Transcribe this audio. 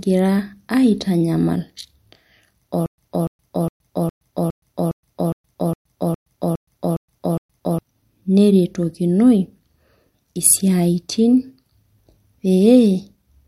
aitanyamal neretokinoi isiatin oee